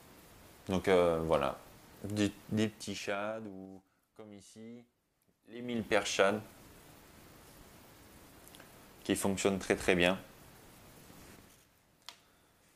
Donc euh, voilà, des, petits shads ou comme ici, les mille paires shad qui fonctionnent très très bien.